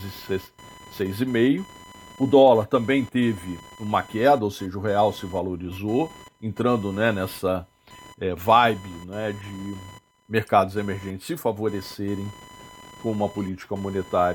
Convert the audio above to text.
6,5. O dólar também teve uma queda, ou seja, o real se valorizou, entrando né, nessa é, vibe né, de mercados emergentes se favorecerem com uma política monetária